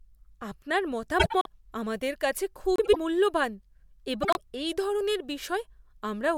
আপনার মতামত আমাদের কাছে খুবই মূল্যবান এবং এই ধরনের বিষয় আমরা